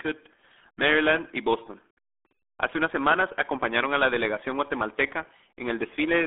Maryland y Boston. Hace unas semanas acompañaron a la delegación guatemalteca en el desfile